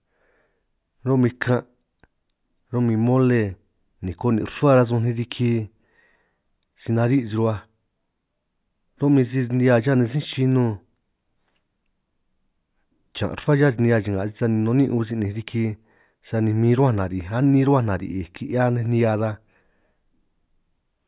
ro'min kan' ro'min mole niko nin' rruhua rasun 'ninj riki, si nari' si rruhuaj ro'min si nihia cha nej sí chino chan' rruhua cha si nihia cha'nga sani nun ni'in un si 'ninj riki, sani min rruhuaj nari'ij a'nin rruhuaj nari'ij ki'hia nej nihia ta.